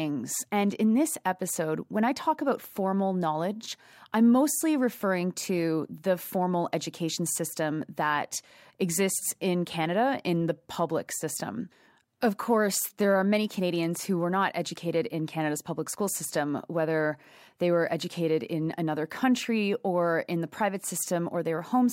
things. And in this episode, when I talk about formal knowledge, I'm mostly referring to the formal education system that exists in Canada in the public system. Of course, there are many Canadians who were not educated in Canada's public school system, whether they were educated in another country or in the private system or they were